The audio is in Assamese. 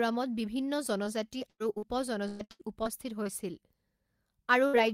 মিজোৰামত বিভিন্ন জনজাতি আৰু উপ জনজাতি উপস্থিত হৈছিল আৰু